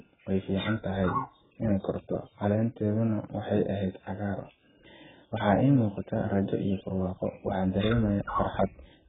si fiican bay u kortay, caleenteeduna waxay ahayd cagaar. Waxaa ii muuqatay rajo iyo barwaaqo. Waxaan dareemay farxad